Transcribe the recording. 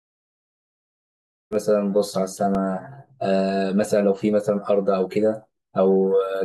نبص على السماء آه مثلا لو في مثلا أرض أو كده أو آه،